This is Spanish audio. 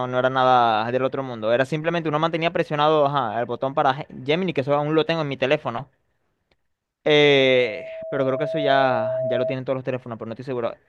no era nada del otro mundo. Era simplemente uno mantenía presionado ajá, el botón para Ge- Gemini, que eso aún lo tengo en mi teléfono. Eh, pero creo que eso ya, ya lo tienen todos los teléfonos, pero no estoy seguro.